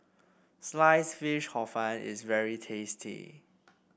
slice fish Hor Fun is very tasty